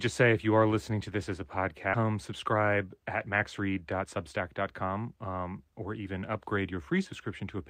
just say, if you are listening to this as a podcast, come subscribe at maxread.substack.com um, or even upgrade your free subscription to a